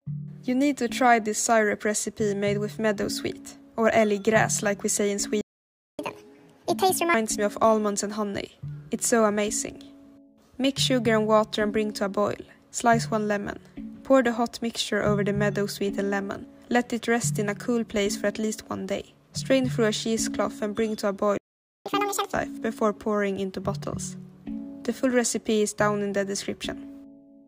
You need to try this syrup recipe made with meadowsweet, or älggräs like we say in Sweden. It tastes reminds me of almonds and honey. It's so amazing. Mix sugar and water and bring to a boil. Slice one lemon. Pour the hot mixture over the meadowsweet and lemon. Let it rest in a cool place for at least one day. Strain through a cheesecloth and bring to a boil for a longer shelf life before pouring into bottles. The full recipe is down in the description.